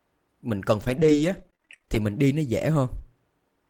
mình cần phải đi á thì mình đi nó dễ hơn